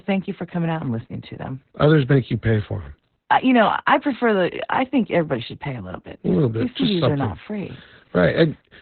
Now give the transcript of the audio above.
thank you for coming out and listening to them. Others make you pay for them. Uh, you know, I prefer the. I think everybody should pay a little bit. These, a little bit. These CDs are not free. Right. And